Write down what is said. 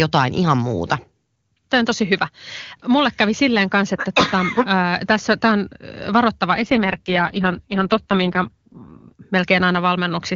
jotain ihan muuta toi on tosi hyvä. Mulle kävi silleen kanssa, että tota, ää, äh, tässä tämä on äh, varoittava esimerkki ja ihan, ihan totta, minkä melkein aina valmennuksissa